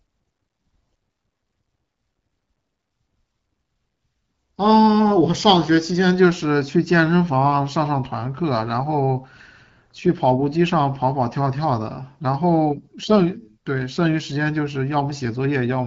啊，我上学期间就是去健身房上上团课，然后去跑步机上跑跑跳跳的，然后剩余，对，剩余时间就是要么写作业，要